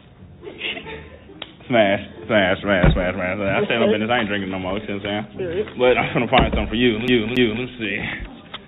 smash, smash, smash, smash, smash. I stand up in this. I ain't drinking no more. You know what I'm saying? But I'm gonna find something for you. Let me see.